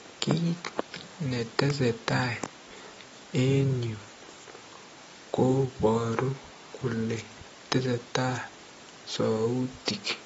kiit netesetaii koporuu kolee tesetaii sautik